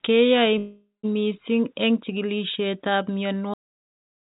keyae mising en chigilisietab mionwagik